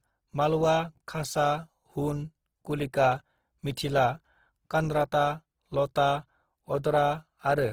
मालवा, खासा, हूण, कुलिका, मिथिला, कनराता, लता, ओडरा आरो